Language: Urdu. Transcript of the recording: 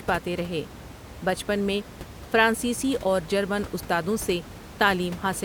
پاتے رہے بچپن میں فرانسیسی اور جرمن استادوں سے تعلیم حاصل